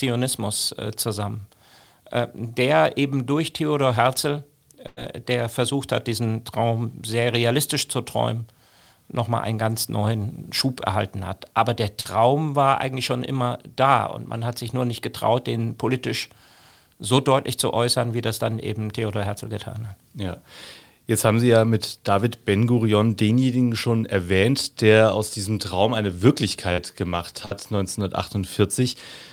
Zionismus äh, zusammen, äh, der eben durch Theodor Herzl, äh, der versucht hat, diesen Traum sehr realistisch zu träumen, nochmal einen ganz neuen Schub erhalten hat. Aber der Traum war eigentlich schon immer da und man hat sich nur nicht getraut, den politisch so deutlich zu äußern, wie das dann eben Theodor Herzl getan hat. Ja. Jetzt haben Sie ja mit David Ben-Gurion denjenigen schon erwähnt, der aus diesem Traum eine Wirklichkeit gemacht hat, 1948.